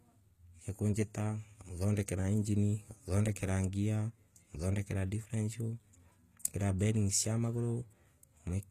ukamuthodekera injini kana gear kana indo different different ana nginya bearing cia magura